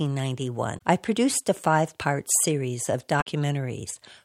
1991, I produced a five part series of documentaries